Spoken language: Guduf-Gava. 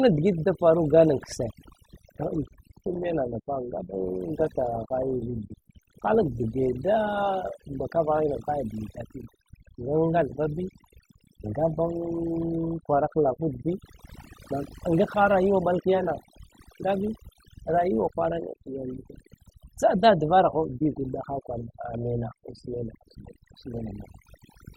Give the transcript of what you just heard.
digit da faruk gane kse duɗun menanafa ngaba gata haya za ud bi halak dige da ɗakava hine haya dige gatin nga gathva bi ngaban kwarah lavud bi lav nga hara ya ɓal ka yana ngabi rayuwa hwarane yan ndiken tsa da dvaraho vigud ɗaha kwarane a meha us mena us mena usmena nivud